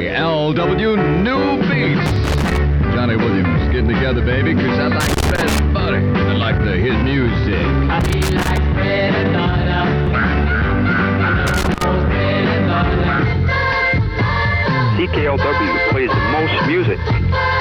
CKLW Newbeats. Johnny Williams getting together, baby, because I like Fred Butter. I like the, his music. I like Fred Butter. CKLW plays the most music.